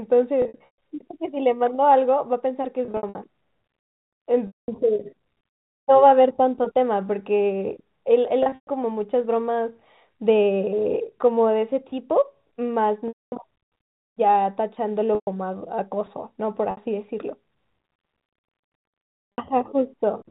entonces siento que si le mando algo va a pensar que es broma, entonces no va a haber tanto tema porque él, él hace como muchas bromas de como de ese tipo, más como ya tachándolo como a- acoso, ¿no? Por así decirlo. Ajá, justo.